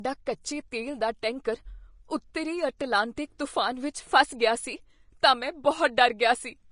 ਕੱਚੇ ਤੇਲ ਦਾ ਟੈਂਕਰ ਉੱਤਰੀ ਅਟਲਾਂਟਿਕ ਤੂਫਾਨ ਵਿੱਚ ਫਸ ਗਿਆ ਸੀ ਤਾਂ ਮੈਂ ਬਹੁਤ ਡਰ ਗਿਆ ਸੀ।